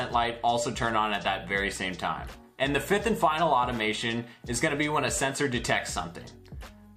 light also turn on at that very same time. And the fifth and final automation is gonna be when a sensor detects something.